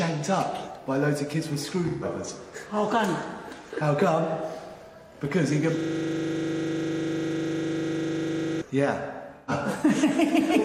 shanked up by loads of kids with screwdrivers. How come? How come? Because he can Yeah. Huh.